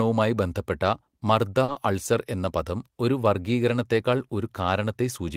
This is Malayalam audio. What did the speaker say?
ഉപകരണവുമായി ബന്ധപ്പെട്ട മർദ്ദ അൾസർ' എന്ന പദം ഒരു വർഗ്ഗീകരണത്തേക്കാൾ ഒരു കാരണത്തെ